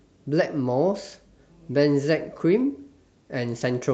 Blackmores Benzac Cream and Centrum